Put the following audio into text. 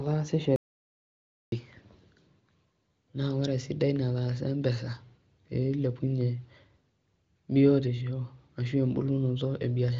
atasishore pii, naa ore esidai natasa empesa pee ilepunye biotisho ashu ebulunoto ebiashara,